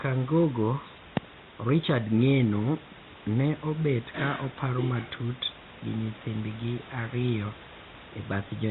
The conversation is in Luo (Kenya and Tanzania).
Kangogo, Richard Ngeno, ne obet ka oparo matut gi nyithindgi ariyo e bath